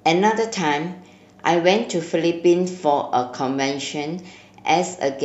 another time I went to Philippine for a convention as a